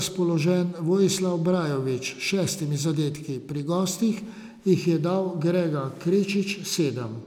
razpoložen Vojislav Brajović s šestimi zadetki, pri gostih jih je dal Grega Krečič sedem.